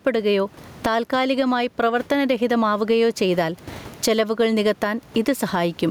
നഷ്‌ടപ്പെടുകയോ താൽക്കാലികമായി പ്രവർത്തനരഹിതമാകുകയോ ചെയ്‌താൽ ചെലവുകൾ നികത്താൻ ഇത് സഹായിക്കും.